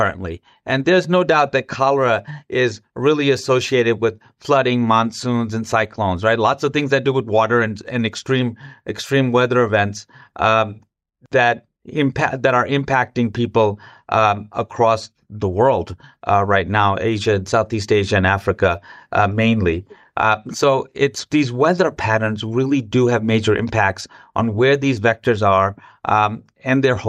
currently. And there's no doubt that cholera is really associated with flooding, monsoons, and cyclones, right? Lots of things that do with water and, and extreme extreme weather events um, that impact that are impacting people um, across the world uh, right now, Asia and Southeast Asia and Africa uh, mainly. Uh, so it's these weather patterns really do have major impacts on where these vectors are um, and their